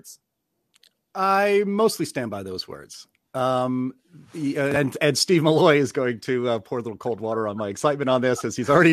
I mostly stand by those words. Um, uh, and and Steve Milloy is going to uh, pour a little cold water on my excitement on this, as he's already